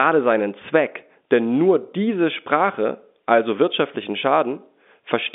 seinen Zweck, denn nur diese Sprache, also wirtschaftlichen Schaden, verstehen